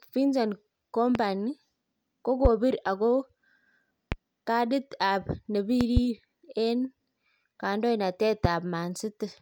Vincent kompany kokopir ogo kadit ap nepirir en ngandonatet ap man city